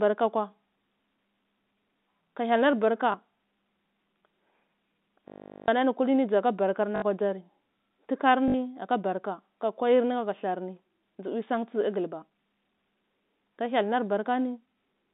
barka kura ka hyal nar barka manani kulini dza kwae, bar karni ata dzari tkarni aka barka kwai mi aka tharni dzdl san tdzk dlka ta hyal nar barkani